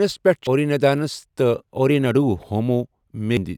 پیٹھ اوریندانس تہ اورےنڈو ہومو مےگی ہندۍ